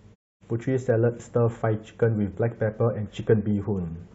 Putri Salad Stir Fry Chicken with black pepper and Chicken Bee Hoon